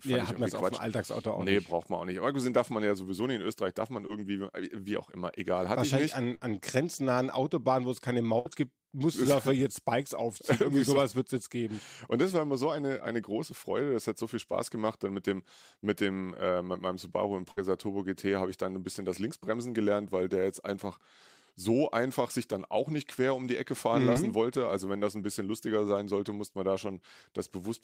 Ja, hat man das auf dem Alltagsauto auch nee, nicht. Nee, braucht man auch nicht. Aber gesehen darf man ja sowieso nicht. In Österreich darf man man irgendwie, wie auch immer, egal. Hatte Wahrscheinlich An, an grenznahen Autobahnen, wo es keine Maut gibt, musst du dafür jetzt Bikes aufziehen. Irgendwie sowas wird es jetzt geben. Und das war immer so eine, eine große Freude. Das hat so viel Spaß gemacht. Dann mit dem, mit dem, äh, mit meinem Subaru Impresa Turbo GT habe ich dann ein bisschen das Linksbremsen gelernt, weil der jetzt einfach so einfach sich dann auch nicht quer um die Ecke fahren mhm. lassen wollte. Also wenn das ein bisschen lustiger sein sollte, musste man da schon das bewusst